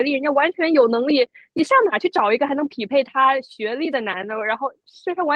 历，人家完全有能力，你上哪去找一个还能匹配他学历的男的？然后身上完